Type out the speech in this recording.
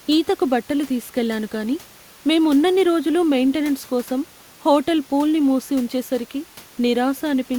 ఈతకు బట్టలు తీసుకెళ్ళాను కానీ మేం ఉన్నన్ని రోజులూ మెయిన్టెనెన్స్ కోసం హోటల్ పూల్ను మూసి ఉంచేసరికి నిరాశ